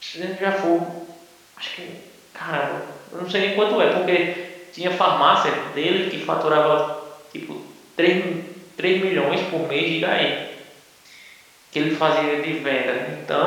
se já for, acho que, caramba, eu não sei nem quanto é, porque tinha farmácia dele que faturava, tipo, 3 3 milhões por mês, diga aí, que ele fazia de venda. Então,